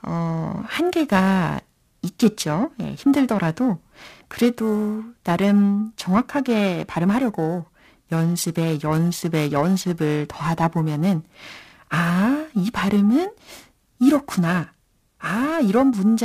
어, 한계가 있겠죠. 예, 힘들더라도. 그래도 나름 정확하게 발음하려고 연습에 연습에 연습을 더하다 보면은, 아, 이 발음은 이렇구나. 아, 이런 문장은